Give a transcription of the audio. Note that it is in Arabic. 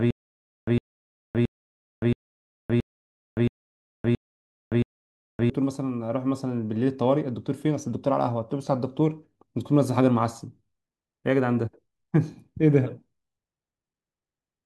فبي الدكتور مثلا اروح مثلا بالليل الطوارئ الدكتور فين اصل الدكتور على القهوه تبص على الدكتور بتكون نازل حجر معسل إيه يا جدعان ده ايه ده